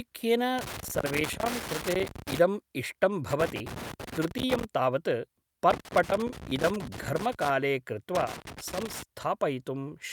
आधिक्येन सर्वेषां कृते इदम् इष्टं भवति तृतीयं तावत् पर्पटम् इदं घर्मकाले कृत्वा संस्थापयितुं